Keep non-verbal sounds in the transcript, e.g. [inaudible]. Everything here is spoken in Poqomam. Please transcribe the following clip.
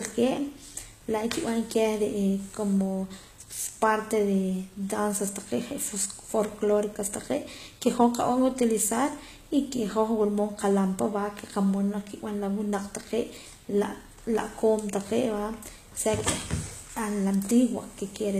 wulkee' laa' nkib'an keh re'e como parte de danzas taqee' je' sus folclóricos taqee' ke hoj nqab'an utilizar y ke hoj wulmood qalam pa va ke qa'mood naq kib'an la wunaq taqee' la' la'koon taqee' va o sea que a [noise] la antigua que quiere